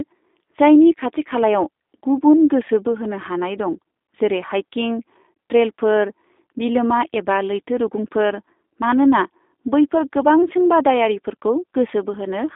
जायनि खाथि खालायाव गुबुन गोसो बोहोनो हानाय दं, जेरै हाइकिं, ट्रेलफोर, बिलोमा एबा लैथोरुगुंफोर, मानोना बैफोर गोबांसिन बादायारिफोरखौ गोसो बोहोनो